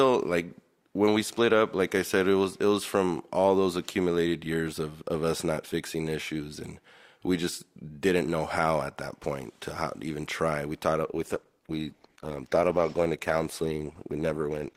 still like when we split up. Like I said, it was it was from all those accumulated years of of us not fixing issues, and we just didn't know how at that point to how, even try. We thought we th- we um, thought about going to counseling. We never went